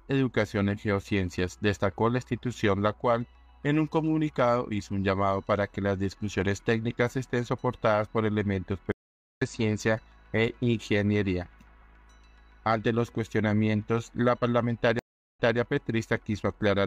educación en geociencias, destacó la institución, la cual en un comunicado hizo un llamado para que las discusiones técnicas estén soportadas por elementos de ciencia e ingeniería. de los cuestionamientos, la parlamentaria petrista quiso aclarar